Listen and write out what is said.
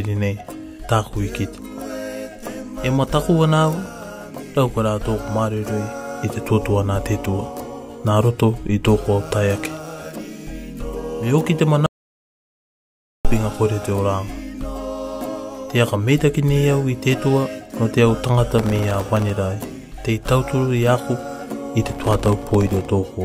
nei, tā kui kite. E ma taku anau, rau ka rā tōku mārerui i te tuatua nā te tua, nā roto i tōku au tai ake. Me oki te manako pūpinga kore te oranga. Te aka meitaki nei au i te tua, no te au tangata me ia wanirai, te tauturu i aku i te tuatau poi o tōku